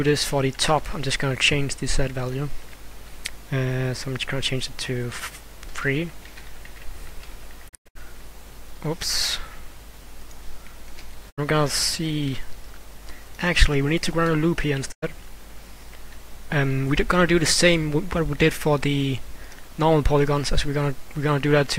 this for the top I'm just gonna change the z value uh, so I'm just gonna change it to 3 oops I'm gonna see actually we need to run a loop here instead and um, we're gonna do the same what we did for the normal polygons as we're gonna we're gonna do that to